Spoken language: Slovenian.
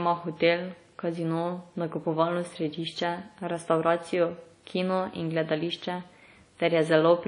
hotel, casino, nakupovalno središče, restavracijo, kino in gledališče ter je zelo